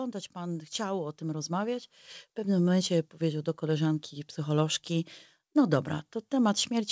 wyglądać. Pan chciał o tym rozmawiać. W pewnym momencie powiedział do koleżanki psycholożki, no dobra, to temat śmierci